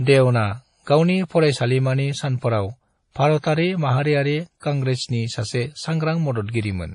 देवना गावनि फरायसालिमानि सानफोराव भारतारि माहारियारि कंग्रेसनि सासे सांग्रां मददगिरिमोन।